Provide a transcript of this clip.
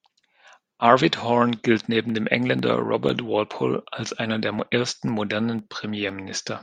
Arvid Horn gilt neben dem Engländer Robert Walpole als einer der ersten modernen Premierminister.